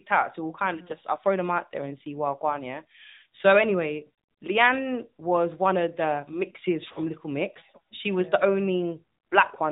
out. So we'll kind of mm-hmm. just I'll throw them out there and see what well, yeah. So anyway, Leigh-Anne was one of the mixes from Little Mix. Oh, she was the only black one